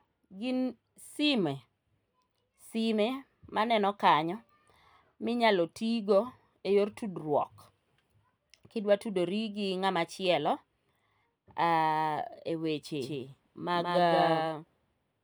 gin sime, sime maneno kanyo minyalo tigo yor tudruok. Kidwa tudori gi ng'ama chielo,e weche mag